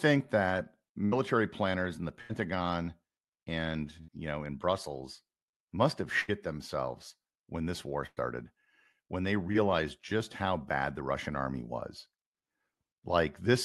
think that military planners in the Pentagon and, you know, in Brussels must have shit themselves when this war started when they realized just how bad the Russian army was. Like, this